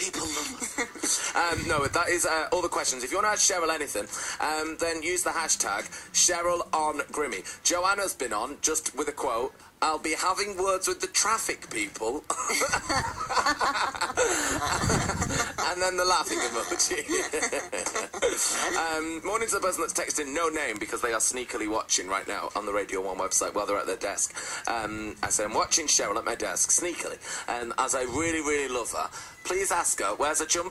People love us. Um, no, that is uh, all the questions. If you want to ask Cheryl anything, um, then use the hashtag Cheryl on Grimmy. Joanna's been on just with a quote I'll be having words with the traffic people. and then the laughing emoji. um, morning to the person that's texting no name because they are sneakily watching right now on the Radio 1 website while they're at their desk. Um, I say, I'm watching Cheryl at my desk, sneakily. And as I really, really love her, please ask her, where's a jumper